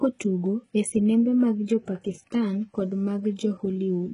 tugo e sinembe mag Jo Pakistan kod mag Jo Hollywood.